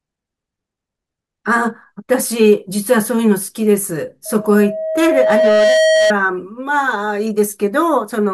あ、私、実はそういうの好きです。そこ行って、あの、レストラン、まあ、いいですけど、その、